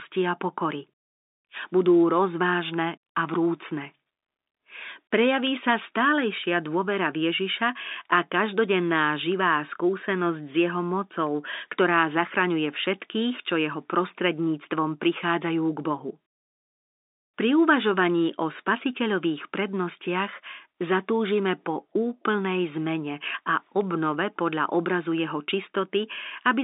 a pokory. Budú rozvážne a vrúcne. Prejaví sa stálejšia dôvera v Ježiša a každodenná živá skúsenosť s jeho mocou, ktorá zachraňuje všetkých, čo jeho prostredníctvom prichádzajú k Bohu. Pri uvažovaní o spasiteľových prednostiach zatúžime po úplnej zmene a obnove podľa obrazu jeho čistoty, aby